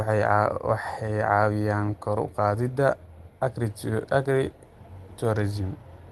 waxay caawiyaan kor u qaadida agritourism.